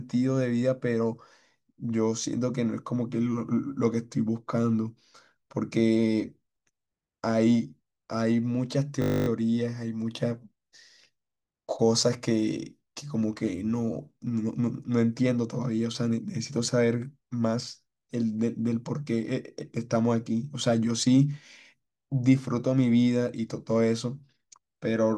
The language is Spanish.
sentido de vida, pero yo siento que no es como que lo lo que estoy buscando, porque... Hay, hay muchas teorías, hay muchas cosas que, que como que no, no, no- no entiendo todavía. O sea, ne- necesito saber más el, de- del por qué eh, eh, estamos aquí. O sea, yo sí disfruto mi vida y to- todo eso, pero